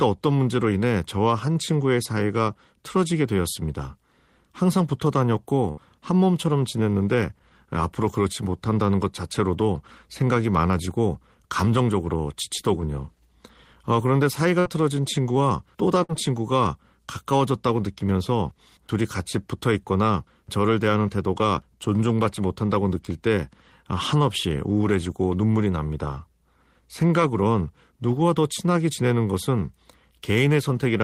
어떤 문제로 인해 저와 한 친구의 사이가 틀어지게 되었습니다. 항상 붙어 다녔고 한 몸처럼 지냈는데 앞으로 그렇지 못한다는 것 자체로도 생각이 많아지고 감정적으로 지치더군요. 아, 그런데 사이가 틀어진 친구와 또 다른 친구가 가까워졌다고 느끼면서 둘이 같이 붙어 있거나 저를 대하는 태도가 존중받지 못한다고 느낄 때 한없이 우울해지고 눈물이 납니다. 생각으론 누구와 더 친하게 지내는 것은 개인의 선택이란